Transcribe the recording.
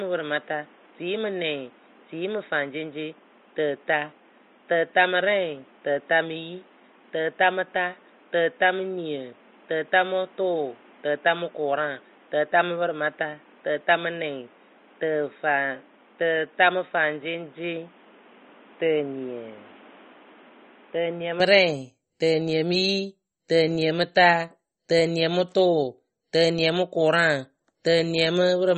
tǝta mɨ ta, tǝta mɨ niǝ, tǝta mɨ tʊʊ, tǝta mɨ kʊraŋ, tǝta mɨ pǝrɩmata, tǝta mɨ nɛŋ. tǝfaŋ tǝta mɨ faŋceŋceŋ, tiniǝ, tiniǝ mɨ rɛŋ tiniǝ mɨ yi, tiniǝ mɨ ta, tiniǝ mɨ tʊʊ, tiniǝ mɨ kʊraŋ, tiniǝ mɨ